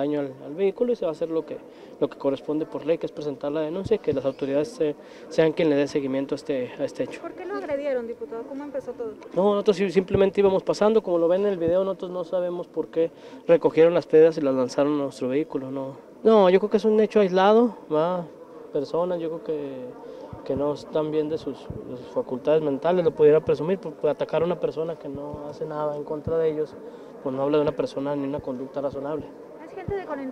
daño al, vehículo y se va a hacer lo que, lo que corresponde por ley, que es presentar la denuncia y que las autoridades sean quien le dé seguimiento a este, a este hecho. ¿Por qué lo agredieron, diputado? ¿Cómo empezó todo? No, nosotros simplemente íbamos pasando, como lo ven en el video, nosotros no sabemos por qué recogieron las piedras y las lanzaron a nuestro vehículo. No, no yo creo que es un hecho aislado, ¿va? personas, yo creo que, que no están bien de sus, facultades mentales, lo pudiera presumir, porque atacar a una persona que no hace nada en contra de ellos, pues no habla de una persona ni una conducta razonable. ¿Es gente de con